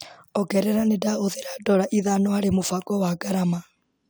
Ongerera nĩndahũthĩra ndola ithano harĩ mũbango wa ngarama.